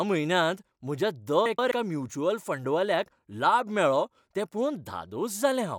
म्हयन्यांत म्हज्या दर एका म्युच्युअल फंडवाल्याक लाब मेळ्ळो तें पळोवन धादोस जालें हांव.